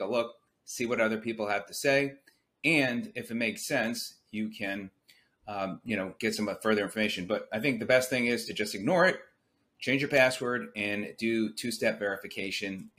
a look, see what other people have to say. And if it makes sense, you can, um, you know, get some further information. But I think the best thing is to just ignore it, change your password and do two-step verification.